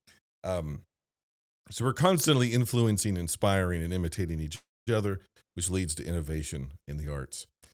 Um, so we're constantly influencing, inspiring, and imitating each other, which leads to innovation in the arts.